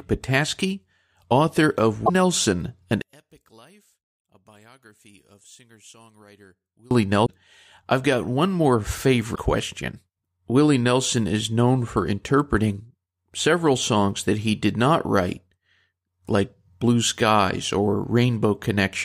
Patoski, author of Nelson, An Epic Life, a biography of singer songwriter Willie Nelson. I've got one more favorite question. Willie Nelson is known for interpreting several songs that he did not write, like Blue Skies or Rainbow Connection.